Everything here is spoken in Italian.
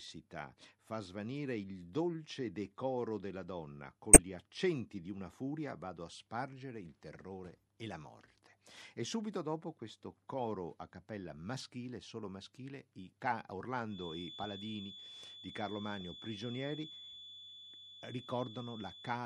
necessità, fa svanire il dolce decoro della donna, con gli accenti di una furia vado a spargere il terrore e la morte. E subito dopo questo coro a cappella maschile, solo maschile, i Ca- Orlando e i Paladini di Carlo Magno, prigionieri, ricordano la cara